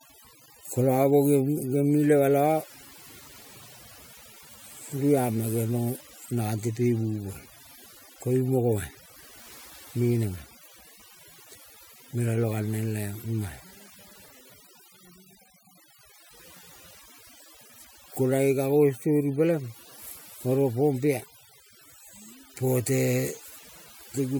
kola mo gemi lema la rua ma rong na gang te pemu ipoa, peleing mo gama-a menenga. Melalo galneng le ema-a. Ko nae kango stori peleng oro pompea, pote gunoni